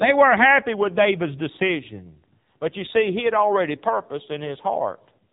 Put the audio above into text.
they weren't happy with David's decision. But you see, he had already purposed in his heart